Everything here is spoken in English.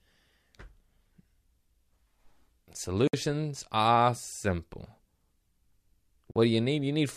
Solutions are simple. What do you need? You need